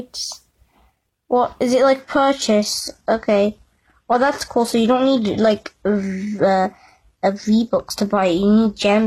What is it like? Purchase. Okay. Well, that's cool. So you don't need like uh, uh, V to buy it. You need gems,